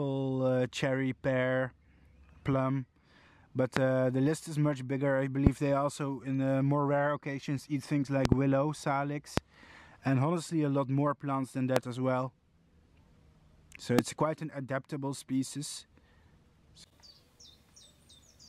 apple, uh, cherry, pear, plum. But uh, the list is much bigger. I believe they also, in the uh, more rare occasions, eat things like willow, salix, and honestly a lot more plants than that as well. So it's quite an adaptable species.